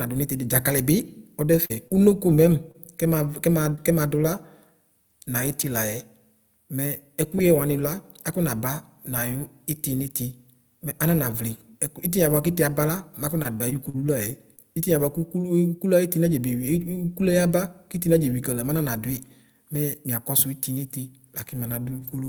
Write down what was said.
dzakalibi ɔdʋɛfɛ ʋnoko mɛm kɛma kɛm kɛmadʋ la ayiti layɛ mɛ ɛtʋyɛ wani la afɔnaba nayi iti niti mɛ ananavli ɛk itiniɛ bʋakʋ iti abala makɔnadʋ ayʋkʋlʋ layɛ iti niɛ bʋakʋ ʋkʋlʋ ʋkʋlʋ ayiti nadzebewi kayi la mananadʋi mɛ miakɔsʋ iti niti laki banadʋ okʋ